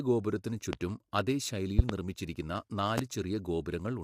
ഗോപുരത്തിന് ചുറ്റും അതേ ശൈലിയിൽ നിർമ്മിച്ചിരിക്കുന്ന നാല് ചെറിയ ഗോപുരങ്ങൾ